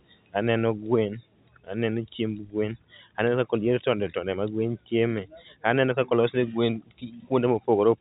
aneno gwen, aneno chiemb gwen, aneno kolier tonde tonde ma gwen chieme, aneno kaka olosne gwen kuonde mopogore